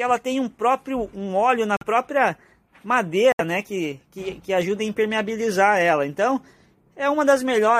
ela tem um próprio um óleo na própria madeira, né? Que, que, que ajuda a impermeabilizar ela. Então, é uma das melhores